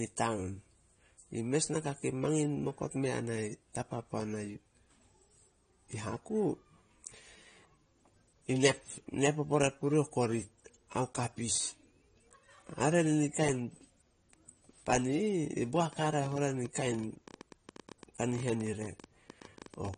i taon. In mes naka kei mangin okot mea na tapa puana i Haku, i nep- nep o pore purih o korit ao kapis. Hare ne ni kain pan i ih, boak haraeh oria ni kain kanihen ire. O